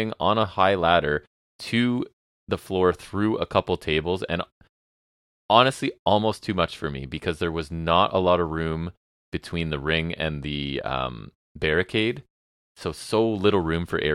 on a high ladder to the floor through a couple tables and honestly almost too much for me because there was not a lot of room between the ring and the um, barricade. So so little room for error